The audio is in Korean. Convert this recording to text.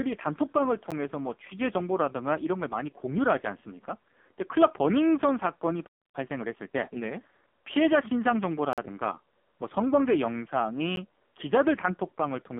단톡방을 통해서 뭐 취재 정보라든가 이런 걸 많이 공유를 하지 않습니까? 근데 클럽 버닝썬 사건이 발생을 했을 때 네. 피해자 신상 정보라든가 뭐 성관계 영상이 기자들 단톡방을 통해서